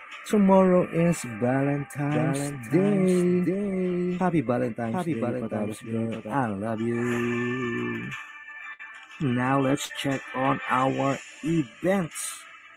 tomorrow is Valentine's Day. Happy Valentine's Day, Patatas Girl. I love you. Now let's check on our events.